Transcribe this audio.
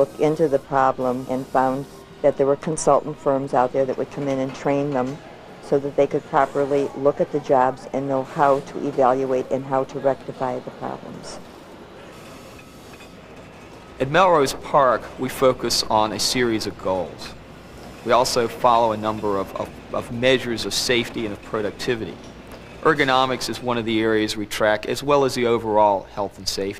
look into the problem and found that there were consultant firms out there that would come in and train them so that they could properly look at the jobs and know how to evaluate and how to rectify the problems. At Melrose Park, we focus on a series of goals. We also follow a number of, of, of, measures of safety and of productivity. Ergonomics is one of the areas we track, as well as the overall health and safety.